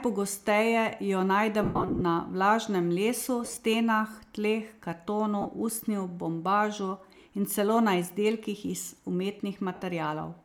Najpogosteje jo najdemo na vlažnem lesu, stenah, tleh, kartonu, usnju, bombažu in celo na izdelkih iz umetnih materialov.